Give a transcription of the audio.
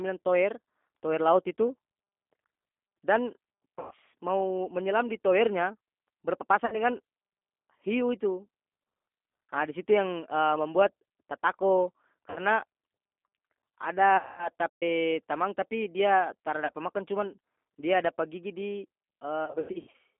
bilang tower tower laut itu dan mau menyelam di towernya berpapasan dengan hiu itu ha di situ yang membuat ta tako karena ada ta pe tamang tapi dia tara dapa makan cuman dia dapa gigi di betis